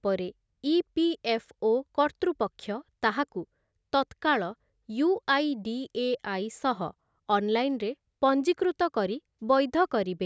ପରେ ଇ.ପି.ଏଫ୍‌.ଓ. କର୍ତ୍ତୃପକ୍ଷ ତାହାକୁ ତତ୍କାଳ ୟୁ.ଆଇ.ଡି.ଏ.ଆଇ. ସହ ଅନ୍‌ଲାଇନ୍‌ରେ ପଞ୍ଜିକୃତ କରି ବୈଧ କରିବେ